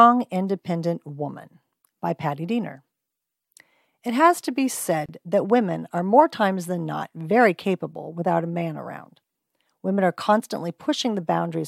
Independent Woman by Patti Diener. It has to be said that women are more times than not very capable without a man around. Women are constantly pushing the boundaries